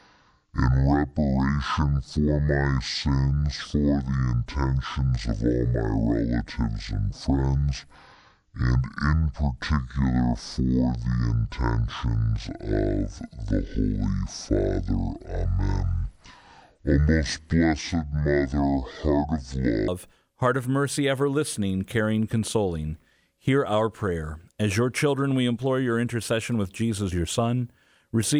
in reparation for my sins, for the intentions of all my relatives and friends, and in particular for the intentions of the Holy Father. Amen. O most blessed Mother, heart of love, heart of mercy, ever listening, caring, consoling, hear our prayer. As your children, we implore your intercession with Jesus, your Son. Receive